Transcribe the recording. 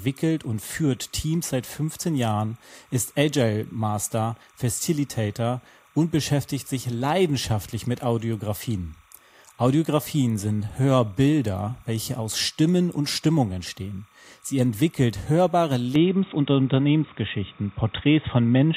entwickelt und führt Teams seit 15 Jahren, ist Agile Master, Facilitator und beschäftigt sich leidenschaftlich mit Audiografien. Audiografien sind Hörbilder, welche aus Stimmen und Stimmung entstehen. Sie entwickelt hörbare Lebens- und Unternehmensgeschichten, Porträts von Menschen